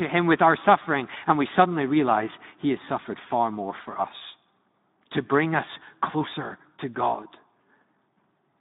to him with our suffering and we suddenly realize he has suffered far more for us to bring us closer to God.